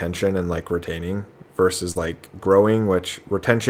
retention and like retaining versus like growing, which retention